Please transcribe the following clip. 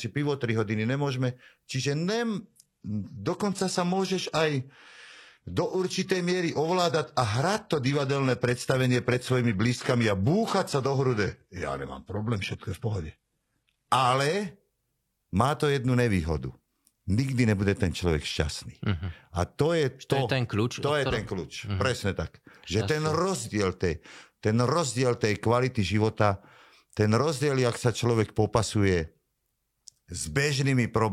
si pivo, tri hodiny nemôžeme. Čiže nem, dokonca sa môžeš aj do určitej miery ovládať a hrať to divadelné predstavenie pred svojimi blízkami a búchať sa do hrude. Ja nemám problém, všetko je v pohode. Ale má to jednu nevýhodu nikdy nebude ten človek šťastný. Uh-huh. A to je to, to je ten kľúč. To je ten kľúč, uh-huh. presne tak. Že ten rozdiel, tej, ten rozdiel tej kvality života, ten rozdiel, jak sa človek popasuje s bežnými